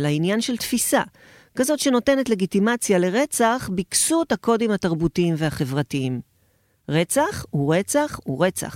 אלא עניין של תפיסה, כזאת שנותנת לגיטימציה לרצח בכסות הקודים התרבותיים והחברתיים. רצח הוא רצח הוא רצח.